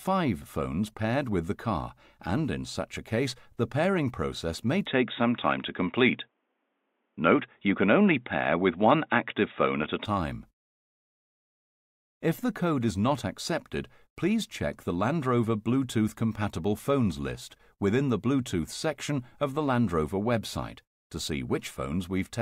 five phones paired with the car, and in such a case, the pairing process may take some time to complete. Note, you can only pair with one active phone at a time. If the code is not accepted, please check the Land Rover Bluetooth compatible phones list within the Bluetooth section of the Land Rover website to see which phones we've